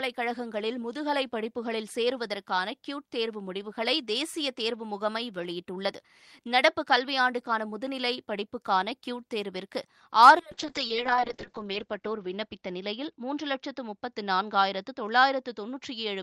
பல்கலைக்கழகங்களில் முதுகலை படிப்புகளில் சேருவதற்கான கியூட் தேர்வு முடிவுகளை தேசிய தேர்வு முகமை வெளியிட்டுள்ளது நடப்பு கல்வியாண்டுக்கான முதுநிலை படிப்புக்கான கியூட் தேர்விற்கு ஆறு லட்சத்து ஏழாயிரத்திற்கும் மேற்பட்டோர் விண்ணப்பித்த நிலையில் மூன்று லட்சத்து முப்பத்து நான்காயிரத்து தொள்ளாயிரத்து தொன்னூற்றி ஏழு